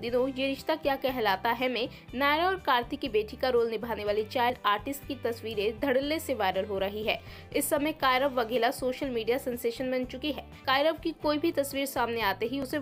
दिनों ये रिश्ता क्या कहलाता है में नायरा और कार्तिक की बेटी का रोल निभाने वाली चाइल्ड आर्टिस्ट की तस्वीरें धड़ल्ले से वायरल हो रही है इस समय Kairav Vaghela social media sensation बन चुकी है कायरव की कोई भी तस्वीर सामने आते ही उसे